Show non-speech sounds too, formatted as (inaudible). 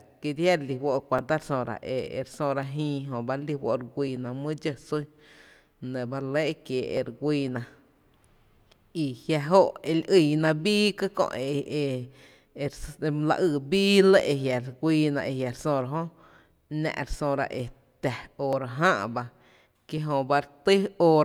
ki jia’ re lí fó’ e kuanta re söra, e re söra jíï jö ba re lí fó’ ere guíína mý dxó sun la nɇ ba re lɇ e kiee’ e re guíína. I jia’ jóó’ e li ýýna bíí ka kö’ e (hesitation) e e my la ýý bíí lɇ e jia’ re guíína e jia’ re söra jö ‘nⱥ’ re söra e tⱥ óora jáá’ bá kijöba re tý oora